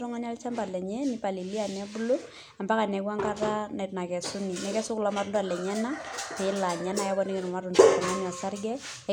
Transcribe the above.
eletungani olchamba lenye nipalilianebulu ambaka neaku enkata nakesuni nekesu kulo natunda lenyenak pelo anya na kemoki irmatunda oltungani osarge